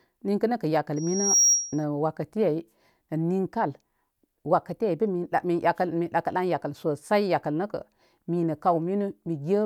Ninkə nəkə yakəl minənə wakati ay nə ninkə al nakati ay bə min yakəl mi ɗakə ɗan yakəl lsosai yakəl nəkə nimə kawminə mige